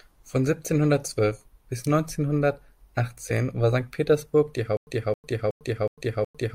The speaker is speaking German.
Von siebzehnhundertzwölf bis neunzehnhundertachtzehn war Sankt Petersburg die